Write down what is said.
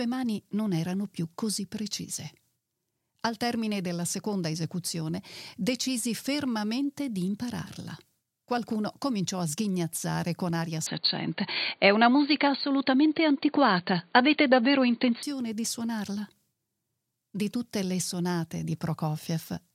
mani non erano più così precise. Al termine della seconda esecuzione decisi fermamente di impararla. Qualcuno cominciò a sghignazzare con aria saccente. È una musica assolutamente antiquata. Avete davvero intenzione di suonarla? Di tutte le sonate di Prokofiev